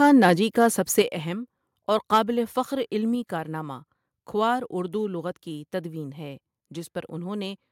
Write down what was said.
خان ناجی کا سب سےاہم اورقابل فخرعلمی کارنامہ کھوار اردو لغت کی تدوین ہے جس پر انہوں